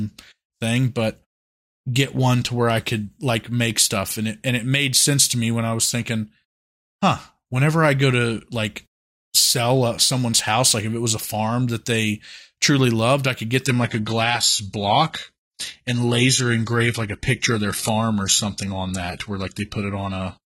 thing, but get one to where I could like make stuff and it and it made sense to me when I was thinking, huh, whenever I go to like sell uh, someone's house like if it was a farm that they truly loved, I could get them like a glass block and laser engrave like a picture of their farm or something on that, where like they put it on a